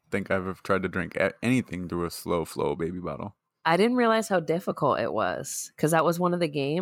think I've ever tried to drink anything through a slow flow baby bottle. I didn't realize how difficult it was because that was one of the